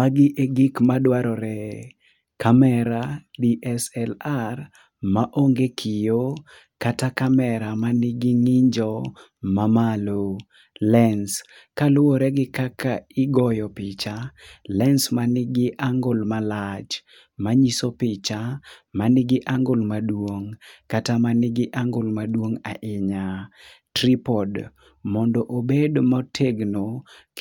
Magi e gik madwarore: kamera DSLR ma onge kio kata kamera ma nigi ng'injo ma malo. Lens: ka luwore gi kaka igoyo picha, lens ma nigi angle malach, manyiso picha ma nigi angle maduong', kata ma nigi angle maduong' ahinya. Tripod: mondo obed motegno,